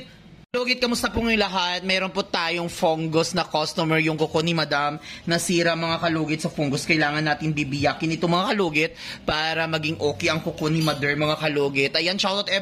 Lugit, kamusta po ngayon lahat? Meron po tayong fungus na customer yung kuko ni Madam. Nasira mga kalugit sa fungus. Kailangan natin bibiyakin ito mga kalugit para maging okay ang kuko ni madam mga kalugit. Ayan, shoutout